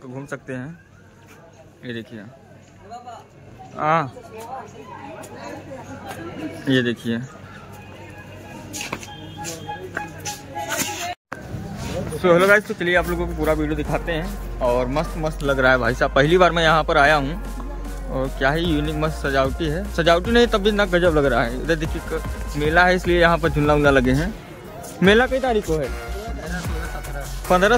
को घूम सकते हैं ये देखिए हाँ। ये देखिए सो हेलो गाइस तो चलिए आप लोगों को पूरा वीडियो दिखाते हैं और मस्त मस्त लग रहा है भाई साहब पहली बार मैं यहाँ पर आया हूँ और क्या ही यूनिक मस्त सजावटी है सजावटी नहीं तब भी ना गजब लग रहा है इधर देखिए मेला है इसलिए यहाँ पर झूला उमला लगे हैं मेला कई तारीख को है पंद्रह